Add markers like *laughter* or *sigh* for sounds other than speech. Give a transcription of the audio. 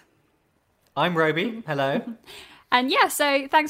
I'm Roby. Hello. *laughs* and yeah, so thanks